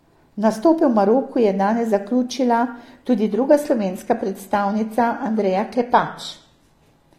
Nastope v Maroku je danes zaključila tudi druga slovenska predstavnica Andreja Klepač.